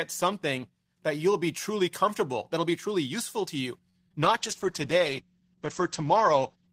something that you'll be truly comfortable, that'll be truly useful to you, not just for today, but for tomorrow